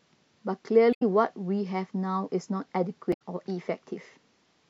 but clearly what we have now is not adequate or effective